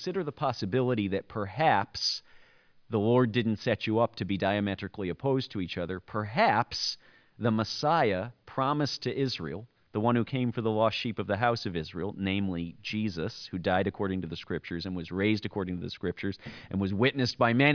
the possibility that perhaps the Lord didn't set you up to be diametrically opposed to each other. Perhaps the Messiah promised to Israel the one who came for the lost sheep of the house of Israel, namely Jesus, who died according to the scriptures and was raised according to the scriptures and was witnessed by many